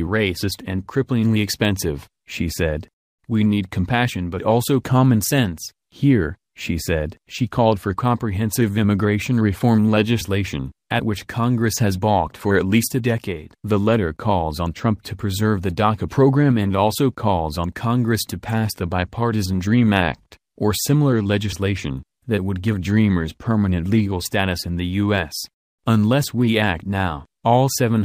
racist and cripplingly expensive, she said. We need compassion but also common sense, here, she said. She called for comprehensive immigration reform legislation, at which Congress has balked for at least a decade. The letter calls on Trump to preserve the DACA program and also calls on Congress to pass the Bipartisan DREAM Act, or similar legislation, that would give Dreamers permanent legal status in the U.S. Unless we act now, all